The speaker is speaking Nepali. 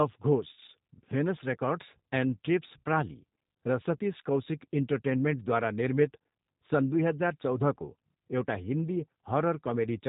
of ghosts Venus records and tapes प्रालि र सतिस कौसिक इन्टरटेनमेन्टद्वारा निर्मित सन् दुई हजार चौधको एउटा हिन्दी हरर कमेडी